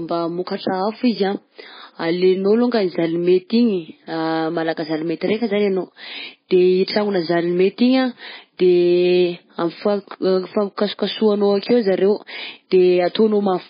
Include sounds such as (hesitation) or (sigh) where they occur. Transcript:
(hesitation) mba hamokatra afo izy anh, alainao longany zalimety igny (hesitation) malaka zalimety raika zany ianao de i tragnonà zalimety igny anh de ampifak- ampifampisakosakohanao akeo zareo, de ataonao mafy